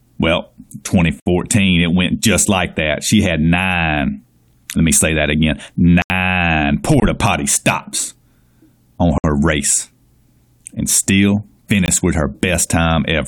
Well, 2014, it went just like that. She had nine, let me say that again, nine porta potty stops on her race and still finished with her best time ever.